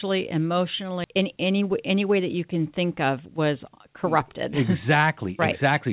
emotionally, in any any way that you can think of was corrupted. Exactly. right. Exactly.